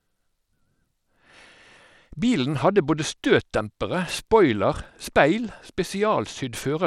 Bilen hadde både støtdempere, spoiler, speil, spesialsydd